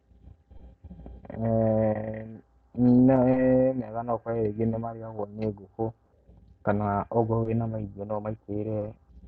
mega no ũkore nĩ marĩagwo nĩ ngũkũ, kana okorwo wĩna ma irio ũmaitĩrĩre